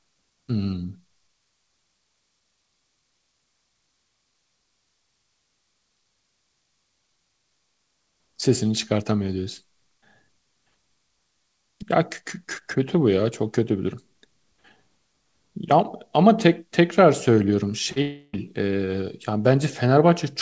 Hmm. Sesini çıkartamıyor diyorsun. Ya kö- kö- kö- kötü bu ya. Çok kötü bir durum. Ya ama tek, tekrar söylüyorum şey değil. e, yani bence Fenerbahçe